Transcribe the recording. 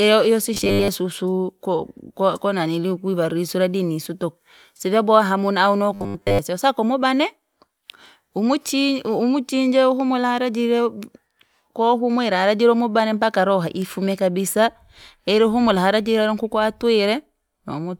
iyo si- shereia susu ko- ko- konanilia kuivisila dini isi tutu. Sivyaboha hamuna au nukumutese saukumubane! Umuchi uumuchinje uhumulale jile, koo humwire hara jire umubane mpakas roho ifume kabisa, iri humula hara jile la nkuku atwire,